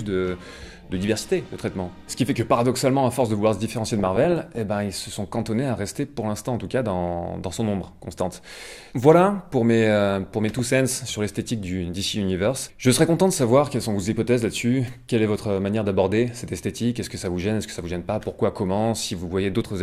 de de diversité de traitement. Ce qui fait que paradoxalement, à force de vouloir se différencier de Marvel, eh ben, ils se sont cantonnés à rester, pour l'instant en tout cas, dans, son ombre constante. Voilà pour mes, euh, pour mes two cents sur l'esthétique du DC Universe. Je serais content de savoir quelles sont vos hypothèses là-dessus, quelle est votre manière d'aborder cette esthétique, est-ce que ça vous gêne, est-ce que ça vous gêne pas, pourquoi, comment, si vous voyez d'autres